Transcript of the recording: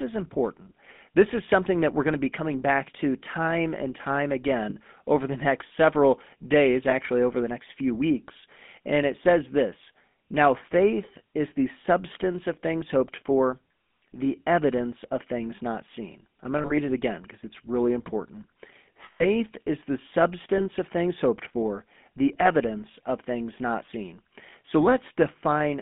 is important. This is something that we're going to be coming back to time and time again over the next several days, actually, over the next few weeks. And it says this Now faith is the substance of things hoped for, the evidence of things not seen. I'm going to read it again because it's really important. Faith is the substance of things hoped for, the evidence of things not seen. So let's define